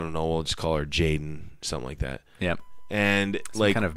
don't know we'll just call her jaden something like that yeah and Some like kind of